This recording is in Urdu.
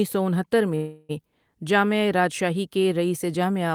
سو انہتر میں جإمعہ راجشاہی کے رئیس جامعہ